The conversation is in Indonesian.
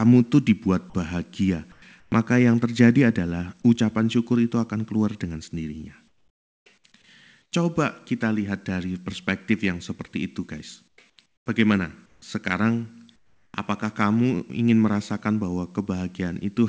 kamu tuh dibuat bahagia, maka yang terjadi adalah ucapan syukur itu akan keluar dengan sendirinya. Coba kita lihat dari perspektif yang seperti itu, guys. Bagaimana sekarang? Apakah kamu ingin merasakan bahwa kebahagiaan itu